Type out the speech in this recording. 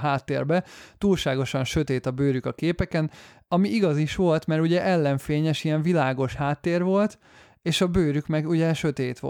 háttérbe, túlságosan sötét a bőrük a képeken, ami igaz is volt, mert ugye ellenfényes, ilyen világos háttér volt, és a bőrük meg ugye sötét